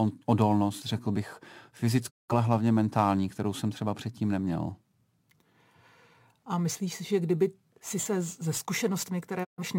on, odolnost, řekl bych fyzickou, ale hlavně mentální, kterou jsem třeba předtím neměl. A myslíš si, že kdyby si se ze zkušenostmi, které máš